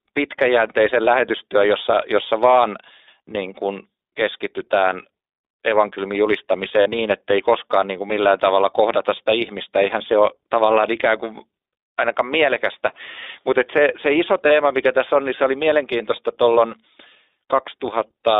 pitkäjänteisen lähetystyön, jossa, jossa vaan niin kuin keskitytään evankeliumin julistamiseen niin, että ei koskaan niin kuin millään tavalla kohdata sitä ihmistä. Eihän se ole tavallaan ikään kuin ainakaan mielekästä. Mutta se, se iso teema, mikä tässä on, niin se oli mielenkiintoista tuolloin